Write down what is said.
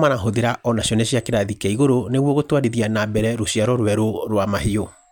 marahũthĩra ona cio nĩ cia kĩrathi kĩa igũrũ, nĩguo gũtwarithia na mbere rũciaro rwerũ rwa mahiũ.